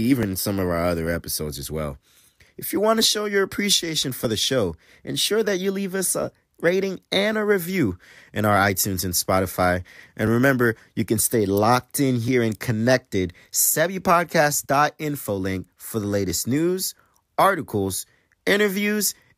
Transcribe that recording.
even some of our other episodes as well. If you want to show your appreciation for the show, ensure that you leave us a rating and a review in our iTunes and Spotify. And remember, you can stay locked in here and connected. SebiPodcast.info link for the latest news, articles, interviews,